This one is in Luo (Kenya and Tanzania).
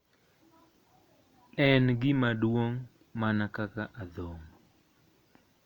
En gimaduong' mana kaka adhong.